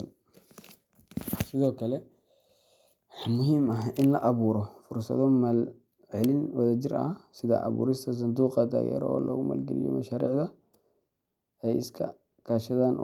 Sidoo kale, waxaa muhiim ah in la abuuro fursado maalgelin wadajir ah, sida abuurista sanduuqyo taageero oo lagu maalgeliyo mashaariicda ay iska kaashadaan